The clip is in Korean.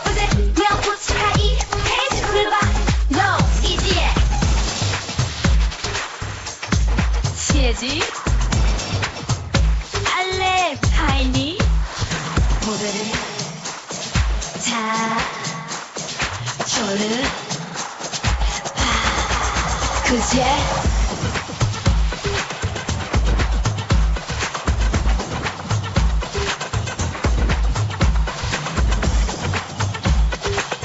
어, 명포치 하이 페이지 불러 이지에 시에지 알레 파이니 모델을